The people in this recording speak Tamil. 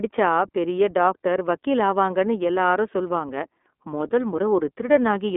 படிச்சா பெரிய டாக்டர், வக்கீல் ஆவாங்கன்னு எல்லாரும் சொல்வாங்க. மொதல் மொற ஒரு திருடனாகி